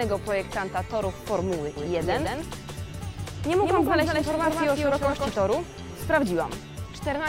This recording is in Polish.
projektanta torów Formuły 1. Nie mogłam znaleźć informacji o szerokości toru, Sprawdziłam.